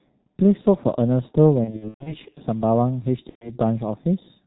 please look for Ernesto when you reach Sembawang H D Branch Office